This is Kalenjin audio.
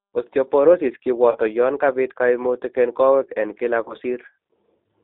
Osteporosis kibwato yon kabit kaimutik en kowek en kila kosir